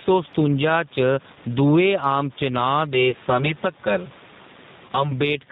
सौ सतुंजा च दुए आम चुनांऽ दे समें तक्कर अंबेडकर